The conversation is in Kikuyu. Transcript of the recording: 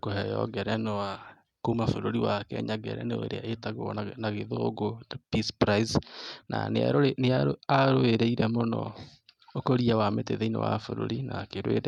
kũheo ngerenwa kuuma bũrũri wa Kenya ngerenwa ĩrĩa ĩtagwo na gĩthũngũ peace prize, na nĩarũĩrĩire mũno ũkũria wa mĩtĩ thĩiniĩ wa bũrũri na akĩrũĩrĩra